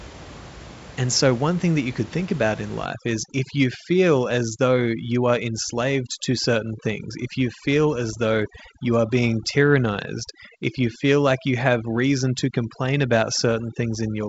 and so, one thing that you could think about in life is if you feel as though you are enslaved to certain things, if you feel as though you are being tyrannized, if you feel like you have reason to complain about certain things in your